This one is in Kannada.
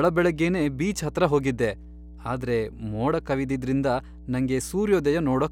ಬೆಳಬೆಳಗ್ಗೆನೇ ಬೀಚ್ ಹತ್ರ ಹೋಗಿದ್ದೆ, ಆದ್ರೆ ಮೋಡ ಕವಿದಿದ್ರಿಂದ ನಂಗೆ ಸೂರ್ಯೋದಯ